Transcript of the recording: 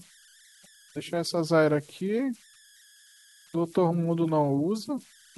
Deixar essa Zaira aqui. Doutor Mundo não usa,